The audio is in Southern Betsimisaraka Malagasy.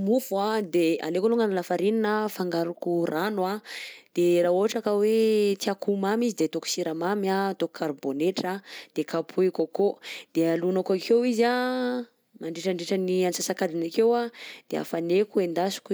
mofo anh de alaiko alongany ny lafarinina afangaroko rano anh de raha ohatra ka hoe tiako ho mamy izy de atako siramamy anh, ataoko karbônetra anh, de kapohiko akao de alonako akeo izy anh mandritrandritran'ny antsasak'adiny akeo anh de afanaiko endasiko